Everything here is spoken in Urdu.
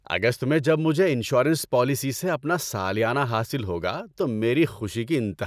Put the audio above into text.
‏اگست میں جب مجھے انشورنس پالیسی سے اپنا سالیانہ حاصل ہوگا تو میری خوشی کی انتہا